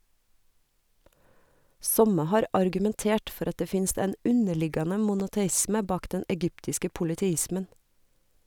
Somme har argumentert for at det finst ein underliggjande monoteisme bak den egyptiske polyteismen.